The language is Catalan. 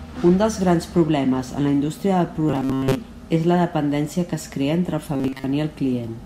Un dels grans problemes en la indústria del programari és la dependència que es crea entre el fabricant i el client.